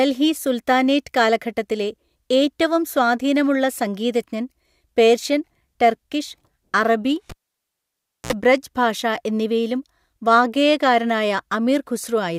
Delhi sultanate കാലഘട്ടത്തിലെ ഏറ്റവും സ്വാധീനമുള്ള സംഗീതജ്ഞൻ, പേർഷ്യൻ, ടർക്കിഷ്, അറബി, ബ്രജ് ഭാഷ എന്നിവയിലും വാഗ്ഗേയകാരനായ അമീർ ഖുസ്രു